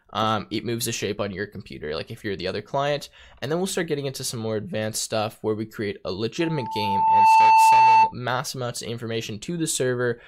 um, it moves a shape on your computer, like if you're the other client. And then we'll start getting into some more advanced stuff where we create a legitimate game and start sending mass amounts of information to the server